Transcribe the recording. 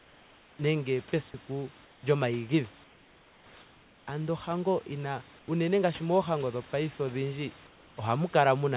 nenge pesiku lyomaigidho. Sndo ohango yina. unene ngaashi moohango dhopaife odhindji ohamu kala muna